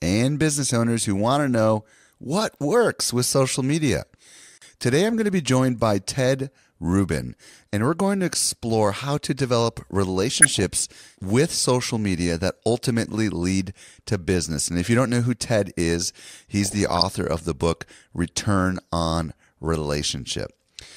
and business owners who want to know what works with social media. Today, I'm going to be joined by Ted Rubin, and we're going to explore how to develop relationships with social media that ultimately lead to business. And if you don't know who Ted is, he's the author of the book Return on Relationship.